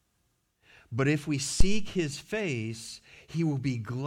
But if we seek his face, he will be